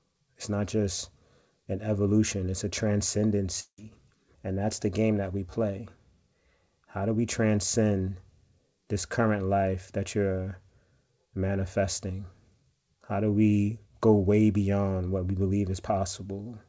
it's not just an evolution, it's a transcendency. And that's the game that we play. How do we transcend this current life that you're manifesting? How do we go way beyond what we believe is possible?